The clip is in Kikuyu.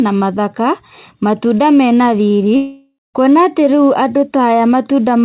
na mathaka, matunda mena riri, kuona atĩ rĩu andũ ta aya matunda